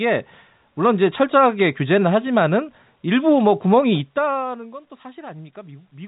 이게 물론 이제 철저하게 규제는 하지만은 일부 뭐 구멍이 있다는 건 또 사실 아닙니까? 미국